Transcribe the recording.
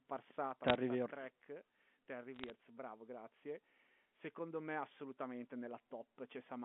comparsata Terry Star Virz. Trek, Terry Wirtz, bravo, grazie secondo me assolutamente nella top c'è